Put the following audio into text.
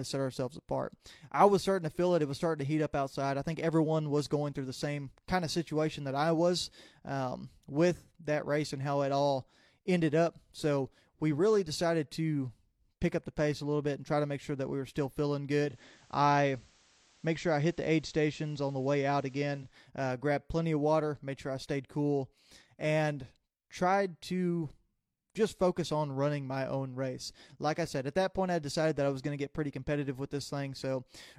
to set ourselves apart. I was starting to feel it. It was starting to heat up outside. I think everyone was going through the same kind of situation that I was um, with that race and how it all ended up. So we really decided to pick up the pace a little bit and try to make sure that we were still feeling good. I make sure I hit the aid stations on the way out again, uh, grabbed plenty of water, made sure I stayed cool, and tried to just focus on running my own race. Like I said, at that point, I decided that I was going to get pretty competitive with this thing, so